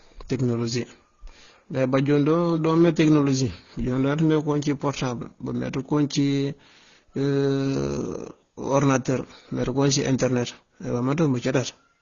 tekënolosi me bajoon doome tekënolosia, bajoon dooţëme ko unciwi uporëtabël bëmeţ ko unciwi uworënatër. bëmeţ ko unciwi interënet. me bamënţ ukuŋ bëcaţat